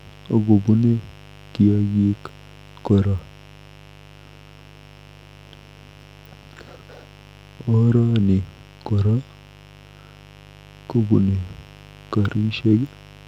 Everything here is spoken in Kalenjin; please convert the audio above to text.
akobune kiagik kora. Orani kora kopune karishek